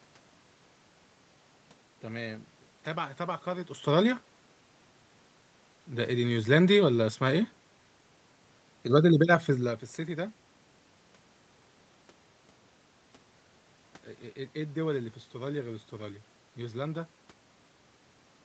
تمام تبع تبع قارة أستراليا ده إيه دي نيوزيلندي ولا اسمها إيه؟ الواد اللي بيلعب في ال- في السيتي ده إيه إيه إيه، إيه الدول اللي في أستراليا غير أستراليا؟ نيوزيلندا